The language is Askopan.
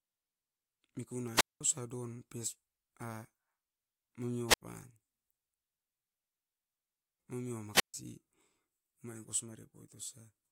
mikuna osa don momi opan, momi makasi kosingare poit